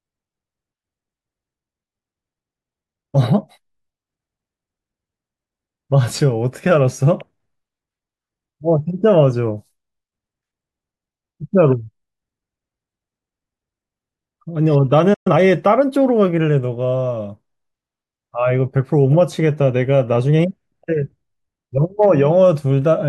어? 맞아. 어떻게 알았어? 어, 진짜 맞아. 진짜로. 아니, 어, 나는 아예 다른 쪽으로 가길래 너가, 아, 이거 100%못 맞히겠다. 내가 나중에 영어, 영어 둘 다,